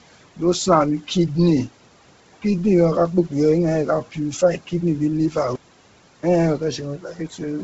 dọ san gbe kidney, kidney we to ka kpokpo ireye ighan ighan ka purify kidney biri liver eren eren ka tse temi